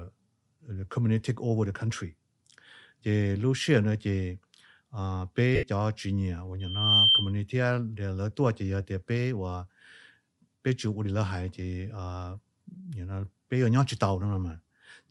the community take over the country thì lúc xưa nữa thì uh, bé cho chị nhỉ và như nó community để lỡ tuổi thì giờ thì bé và bé chủ của đi lỡ hại thì uh, như nó bé ở nhỏ chỉ tao nữa mà